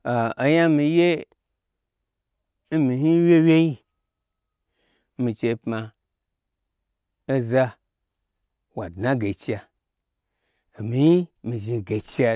A onya mi ye n mi hni wyei wyei mi chei pma oza wadna n gai ciya omi hin mi zhni gai ciya